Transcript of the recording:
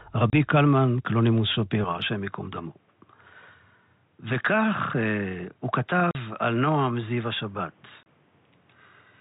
רבי קלמן קלונימוס שפירא, השם ייקום דמו. וכך אה, הוא כתב על נועם זיו השבת.